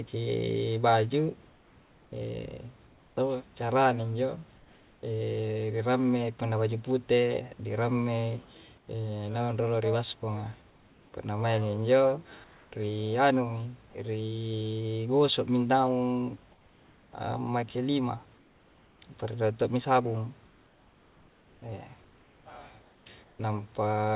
baju, taua carana njo ri rammei punna baju pute, ni rammei naung rolo ri baskonga. Punna maingi njo, ri anu mi, ri goso'i naung ammake lima sabung. Nampa